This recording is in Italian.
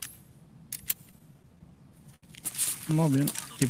Va bene. Ti